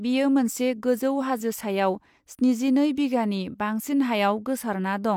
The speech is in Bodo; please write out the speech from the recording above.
बेयो मोनसे गोजौ हाजो सायाव स्निजिनै बिघानि बांसिन हायाव गोसारना